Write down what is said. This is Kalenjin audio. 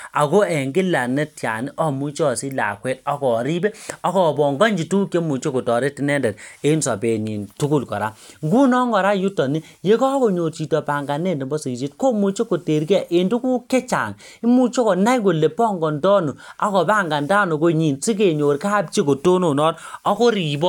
ago en kila netian amuche asich lakwet ak arip ak abongochi tuguk chemuche kotaret inendet en sobenyin tugul kora. Ingunon korayuton yekakonyor chito panganet nebo sikisiet komuche koterge en tuguk chechang. Imuche konai kole pangando ano ak kopangando ano konyin sigenyor kapchi kotononot ak